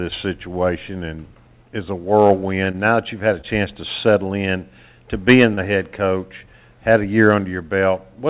this situation and is a whirlwind. Now that you've had a chance to settle in, to being the head coach, had a year under your belt,